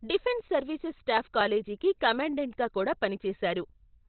Defence services staff కాలేజీకి కమాండెంట్గా కూడా పనిచేశారు.